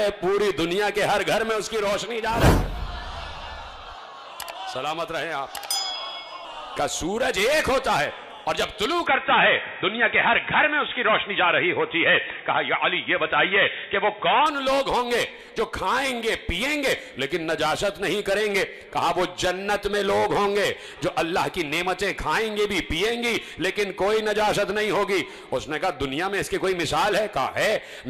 पूरी दुनिया के हर घर में उसकी रोशनी जा रही सलामत रहे आप का सूरज एक होता है और जब तुलू करता है दुनिया के हर घर में उसकी रोशनी जा रही होती है कहा या अली ये बताइए कि वो कौन लोग होंगे जो खाएंगे पिएंगे लेकिन नजाशत नहीं करेंगे कहा वो जन्नत में लोग होंगे जो अल्लाह की नेमतें खाएंगे भी पिएंगी लेकिन कोई नजाशत नहीं होगी उसने कहा दुनिया में इसकी कोई मिसाल है कहा है